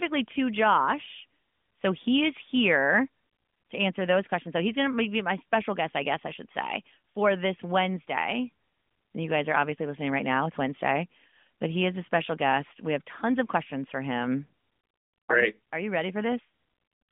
to Josh. So he is here to answer those questions. So he's going to be my special guest, I guess I should say, for this Wednesday. And you guys are obviously listening right now. It's Wednesday, but he is the special guest. We have tons of questions for him. Are Great. You, are you ready for this?